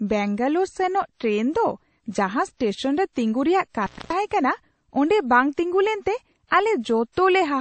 ᱵᱮᱹᱝᱜᱟᱞᱳᱨ ᱥᱮᱱᱚᱜ ᱴᱨᱮᱱ ᱫᱚ ᱡᱟᱦᱟᱸ ᱥᱴᱮᱥᱚᱱ ᱨᱮ ᱛᱤᱜᱩᱱ ᱨᱮᱭᱟᱜ ᱛᱟᱦᱮᱸ ᱠᱟᱱᱟ ᱚᱸᱰᱮ ᱵᱟᱝ ᱛᱤᱸᱜᱩ ᱞᱮᱱᱛᱮ ᱟᱞᱮ ᱡᱚᱛᱚᱞᱮ